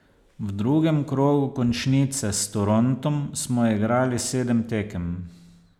V drugem krogu končnice s Torontom smo igrali sedem tekem.